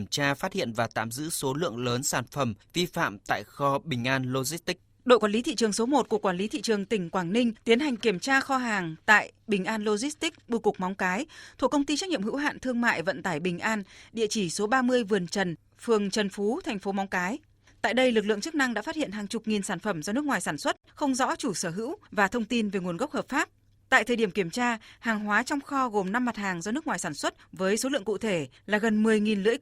tra, phát hiện và tạm giữ số lượng lớn sản phẩm vi phạm tại kho Bình An Logistics. Đội quản lý thị trường số 1 của quản lý thị trường tỉnh Quảng Ninh tiến hành kiểm tra kho hàng tại Bình An Logistics, Bưu cục Móng Cái, thuộc công ty trách nhiệm hữu hạn thương mại vận tải Bình An, địa chỉ số 30 Vườn Trần, phường Trần Phú, thành phố Móng Cái. Tại đây, lực lượng chức năng đã phát hiện hàng chục nghìn sản phẩm do nước ngoài sản xuất, không rõ chủ sở hữu và thông tin về nguồn gốc hợp pháp, Tại thời điểm kiểm tra, hàng hóa trong kho gồm 5 mặt hàng do nước ngoài sản xuất với số lượng cụ thể là gần 10.000 lưỡi